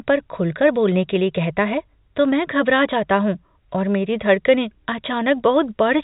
पर खुलकर बोलने के लिए कहता है तो मैं घबरा जाता हूँ और मेरी धड़कनें अचानक बहुत बढ़